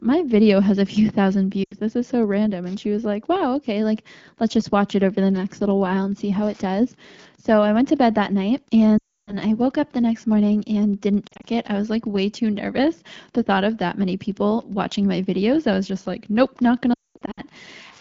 my video has a few thousand views. This is so random. And she was like, Wow, okay, like let's just watch it over the next little while and see how it does. So I went to bed that night and I woke up the next morning and didn't check it. I was like way too nervous. The thought of that many people watching my videos, I was just like, Nope, not gonna look at that.